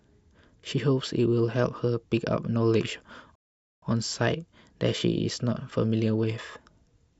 she hopes it will help her pick up knowledge on sites that she is not familiar with